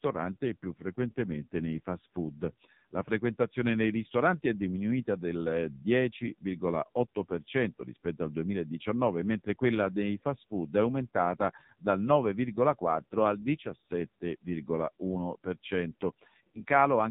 ristorante e più frequentemente nei fast food. La frequentazione nei ristoranti è diminuita del 10,8% rispetto al 2019, mentre quella dei fast food è aumentata dal 9,4 al 17,1%. calo